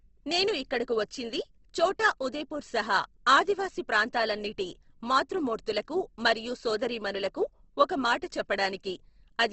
నేను ఇక్కడకు వచ్చింది ఛోటా ఉదేపుర్ సహా ఆదివాసి ప్రాంతాలన్నిటి మాతృ మూర్తులకు మరియు సోదరీమణులకు ఒక మాట చెప్పడానికి, అది